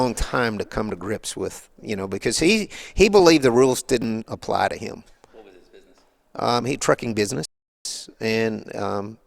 long time to come to grips with, you know, because he, he believed the rules didn't apply to him. What was his business? Um, he trucking business, and um,